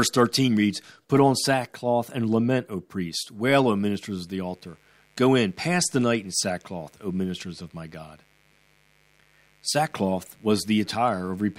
Verse 13 reads Put on sackcloth and lament, O priest. Wail, O ministers of the altar. Go in, pass the night in sackcloth, O ministers of my God. Sackcloth was the attire of